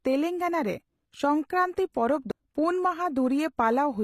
ᱛᱮᱞᱮᱝᱜᱟᱱᱟ ᱨᱮ ᱥᱚᱝᱠᱨᱟᱱᱛᱤ ᱯᱚᱨᱚᱵᱽ ᱫᱚ ᱯᱳᱱ ᱢᱟᱦᱟ ᱫᱷᱩᱨᱤᱭᱟᱹ ᱯᱟᱞᱟᱣ